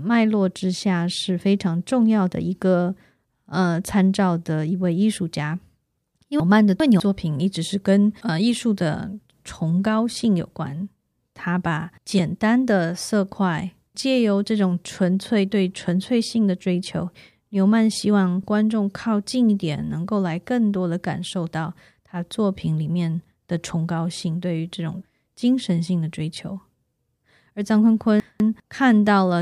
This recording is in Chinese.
脉络之下是非常重要的一个呃参照的一位艺术家，因为纽曼的作品一直是跟呃艺术的崇高性有关。他把简单的色块借由这种纯粹对纯粹性的追求。纽曼希望观众靠近一点，能够来更多的感受到他作品里面的崇高性，对于这种精神性的追求。而张坤坤看到了